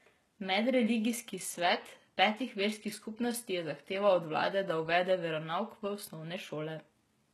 Medreligijski svet petih verskih skupnosti je zahteval od vlade, da uvede veronauk v osnovne šole.